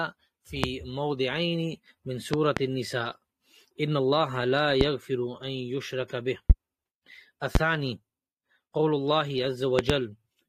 في موضعين من سورة النساء إن الله لا يغفر أن يشرك به الثاني قول الله عز وجل